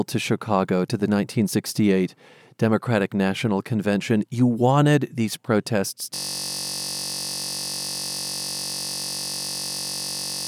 to Chicago to the 1968 Democratic National Convention. You wanted these protests to groundwork